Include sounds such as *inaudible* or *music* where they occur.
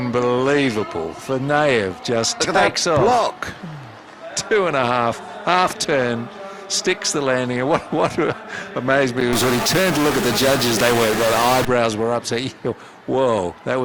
unbelievable. Naev, just look takes off. block. Two and a half, half turn, sticks the landing. And what, what amazed me was when he turned to look at the judges, they were, the eyebrows were up, so, *laughs* whoa, that